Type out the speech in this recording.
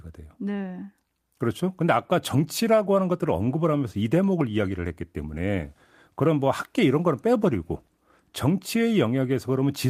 돼요. 네. 그렇죠. 근데 아까 정치라고 하는 것들을 언급을 하면서 이 대목을 이야기를 했기 때문에 그럼 뭐 학계 이런 거는 빼버리고 정치의 영역에서 그러면